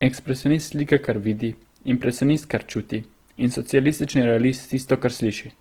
Ekspresionist slika, kar vidi, impresionist, kar čuti, in socialistični realist tisto, kar sliši.